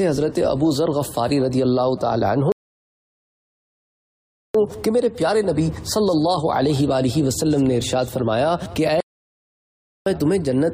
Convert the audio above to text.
हज़रत अबू ज़र गफ़ारी रजी अल्लाह तआला अनहु कि मेरे प्यारे नबी सल्लल्लाहु अलैहि वसल्लम ने इरशाद फरमाया कि ऐ मैं तुम्हें जन्नत